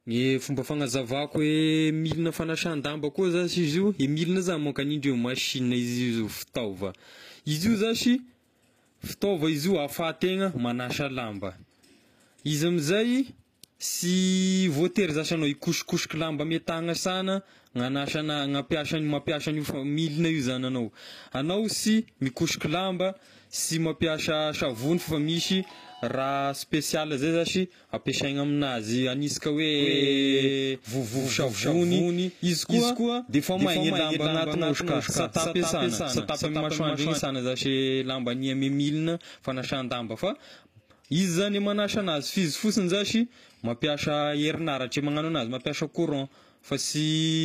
Ny fomba fagnazavako e miligna fagnasan-damba koa zashy izy io, e miligna iza manko amindreo machine, izy io zao fitaova, izy io zashy fitaova izy io ahafahategna magnasa lamba, izy amin'zay sy voatery zashy agnao hikosokosoka lamba ame tagna sana na agnasa- hampiasa- mampiasa io miligna io zagny agnao, agnao sy mikosoko lamba, sy mampisa savony fa misy raha speciale zay zashy ampiasaigna aminazy haniasika hoe vovovo-savogny, izy koa de efa maigna ny lamba agnatiny ao izy ka sy atapy e sana, sy atapy ame masoandro igny sana zagny zashy lamba ny ame miligna fanasan-damba, fa izy zagny magnasa anazy fa izy fosigny sazhy mampiasa herinaratra magnana anazy ,mampiasa courant fa sy